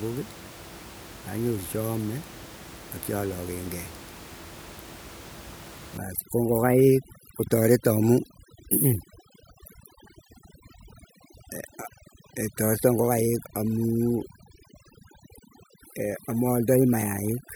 lagooki anyoru chaame ak chalagen gei. Paas ko ngokaik kotoreta amuu, tareta ngokaik amuu amuu aldai mayaik.